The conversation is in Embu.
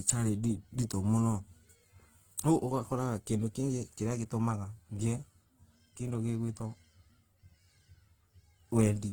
challenge ntito muno riu ugakora kindu kiretwa wendi